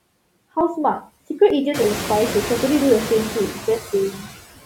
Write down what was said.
how smart secret agents and spies should totally do the same too just saying